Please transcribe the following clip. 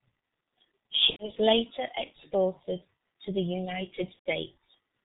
She was later exported to the United States.